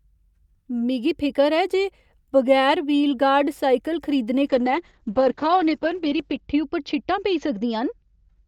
मिगी फिकर ऐ जे बगैर व्हील गार्ड बिजन साइकल खरीदने कन्नै बरखा होने पर मेरी पिट्ठी उप्पर छिट्टां पेई सकदियां न।